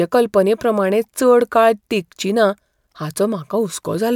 कल्पनेप्रमाणें चड काळ तिगचीना हाचो म्हाका हुसको जाल्लो.